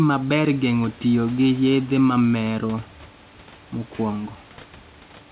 gima ber geng'o tiyo gi yadhe mamero mokwongo